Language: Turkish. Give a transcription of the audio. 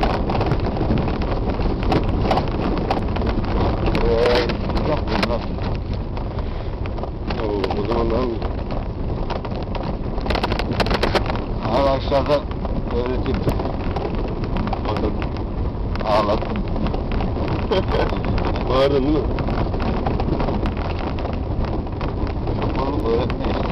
değil mi? o zaman daha mı? aşağıda öğreteyim. Bağırdın değil mi? Çobanlık öğretmen